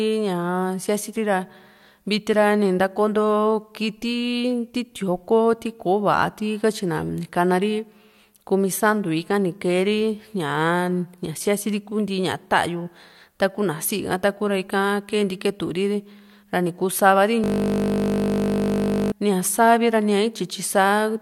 ña sia´siri ra viti ra nintakonto kiti ti tío´ko ti kò´o va´a katyina ni kanari kumisantu ika ni keeri ña sia´siri kuunti ña ta´yu taku ná sii ha takuu ra ika keenti ketu ri ra ni kuu sva ri nii a savi ra ni a ´tyi ra sá